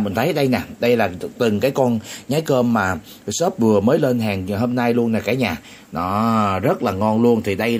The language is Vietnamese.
mình thấy đây nè đây là từng cái con nhái cơm mà shop vừa mới lên hàng hôm nay luôn nè cả nhà nó rất là ngon luôn thì đây